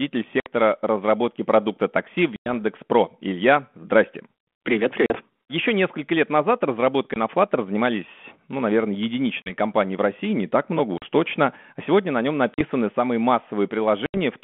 сектора разработки продукта такси в Яндекс.Про. Илья, здрасте. Привет, привет. Еще несколько лет назад разработкой на Flutter занимались, ну, наверное, единичные компании в России, не так много уж точно. А сегодня на нем написаны самые массовые приложения, в